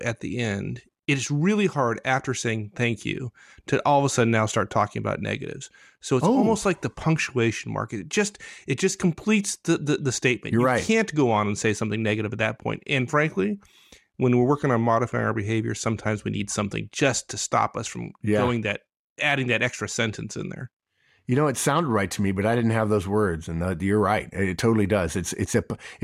at the end, it's really hard after saying thank you to all of a sudden now start talking about negatives. So it's oh. almost like the punctuation mark. It just it just completes the, the, the statement. You're you right. can't go on and say something negative at that point. And frankly, when we're working on modifying our behavior, sometimes we need something just to stop us from yeah. going that adding that extra sentence in there you know, it sounded right to me, but I didn't have those words. And the, you're right. It totally does. It's, it's a,